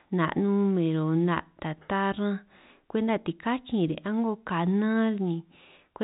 'na' numero 'na' ta taran'an kwenta tikachin re' a'ngo kanal ni,